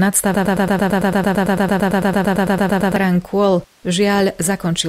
nadstaveného Garan Kuol. Žiaľ, zakončil